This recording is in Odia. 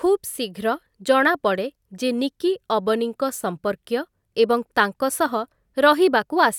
ଖୁବ୍ ଶୀଘ୍ର, ଜଣାପଡ଼େ ଯେ ନିକି ଅବନୀଙ୍କ ସମ୍ପର୍କୀୟ ଏବଂ ତାଙ୍କ ସହ ରହିବାକୁ